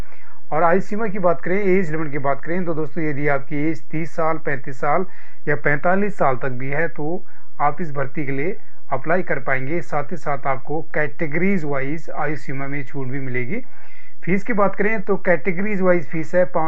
और आयु सीमा की बात करें एज लिमिट की बात करें तो दोस्तों यदि आपकी एज तीस साल पैंतीस साल या पैंतालीस साल तक भी है तो आप इस भर्ती के लिए अप्लाई कर पाएंगे साथ ही साथ आपको कैटेगरीज वाइज आयु सीमा में छूट भी मिलेगी फीस की बात करें तो कैटेगरीज वाइज फीस है पाँच